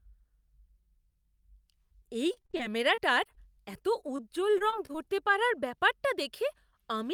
এই ক্যামেরাটার এত উজ্জ্বল রং ধরতে পারার ব্যাপারটা দেখে আমি